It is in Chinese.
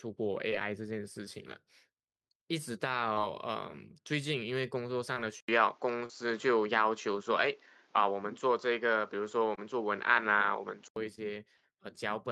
触过 AI 这件事情了。一直到嗯最近，因为工作上的需要，公司就要求说，哎。啊、我们做这个，比如说我们做文案啊，我们做一些呃脚本